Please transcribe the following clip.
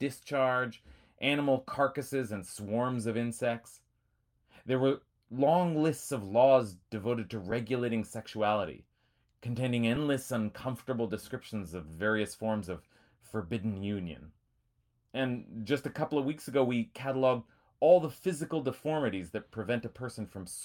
discharge, animal carcasses, and swarms of insects. There were long lists of laws devoted to regulating sexuality, containing endless uncomfortable descriptions of various forms of forbidden union. And just a couple of weeks ago, we cataloged all the physical deformities that prevent a person from